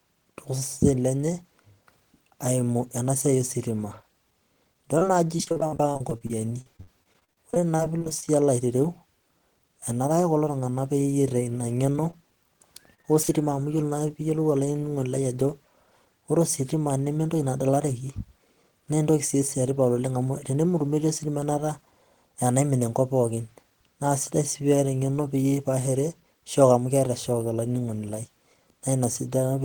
tosesenj lenye eimu ositima ore na pilo aitwreu enare ake kulo tunganak peeta inangeno amu ore ositima meentoki nadalarareki na entoki etipat enemut metii ositima anaata na kesidai si pipaashare amu keeta shock olaininingoni lai na ina